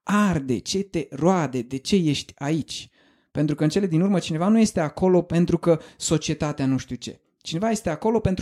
arde, ce te roade, de ce ești aici? Pentru că în cele din urmă cineva nu este acolo pentru că societatea nu știu ce. Cineva este acolo pentru